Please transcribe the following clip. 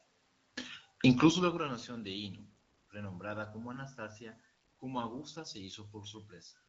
Incluso la coronación de Ino, renombrada como Anastasia, como Augusta se hizo por sorpresa.